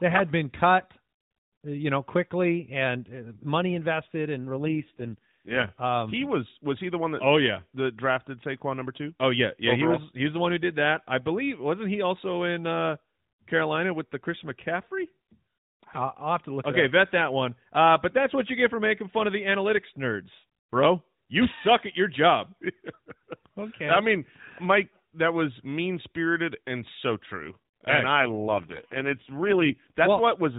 that had been cut, uh, you know, quickly and uh, money invested and released and yeah. Um, he was was he the one that oh yeah the drafted Saquon number two? Oh yeah, yeah. Overall? He was he was the one who did that. I believe wasn't he also in uh, Carolina with the Christian McCaffrey? I'll, I'll have to look. Okay, vet that one. Uh, but that's what you get for making fun of the analytics nerds, bro. You suck at your job. okay. I mean, Mike, that was mean spirited and so true. And I loved it. And it's really that's well, what was